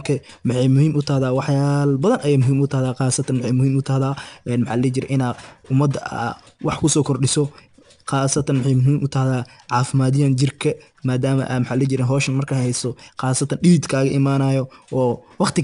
waxay muhiim utaha waxayalo badan ayey muhiim utahda qasatan waxay muhiim utaha inad umada ad wax kusokordiso qasatan waxay muhiim utahda cafimadiyan jirka madama ay howsha marka heyso qasatan dhidid kagaimanayo oo waqti